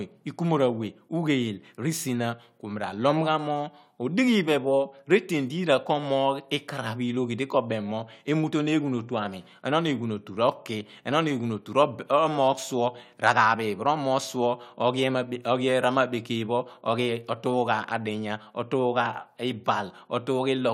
ikumorawe, ugheel, r'iisina ku mi ra loom ghan mo odighi ephen pho reteẹn di yira ko moogh ikaaraph i loghi diko beẹm mo emutoun eghuun otu ami, enoun eghunotu roki, enoụn eghun noto remoogh suor r'aghaaph phi phen pho, romoogh suor oghi ema a keekeeny pho oghi otuugha adiye otu gha ibaal, otuugh ilo